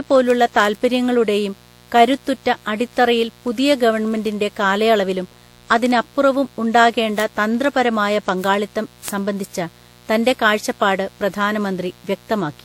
പോലുള്ള താല്പര്യങ്ങളുടെയും കരുത്തുറ്റ അടിത്തറയിൽ പുതിയ ഗവണ്മെന്റിൻ്റെ കാലയളവിലും അതിനപ്പുറവും ഉണ്ടാകേണ്ട തന്ത്രപരമായ പങ്കാളിത്തം സംബന്ധിച്ച തന്റെ കാഴ്ചപ്പാട് പ്രധാനമന്ത്രി വ്യക്തമാക്കി.